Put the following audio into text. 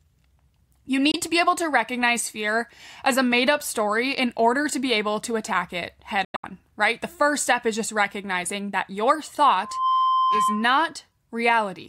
You need to be able to recognize fear as a made up story in order to be able to attack it head on, right? The first step is just recognizing that your thought is not reality.